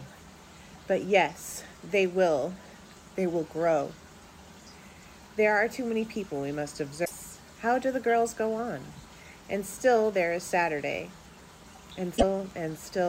But yes, they will. They will grow. There are too many people we must observe this. How do the girls go on? And still there is Saturday. And still, and still,